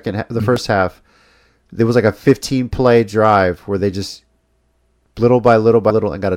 ha- the mm-hmm. first half. There was like a 15 play drive where they just little by little by little and got a